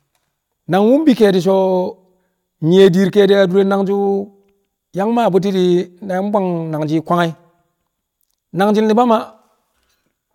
nangwu̱ mi̱ ke̱e̱di̱ so̱ nyi̱ye̱ dir ke̱e̱di̱ adure nangji̱ wu̱ yang maa bu̱ti̱ yang bwang nangji̱ kwang e̱ nangji̱l nu̱ba Maa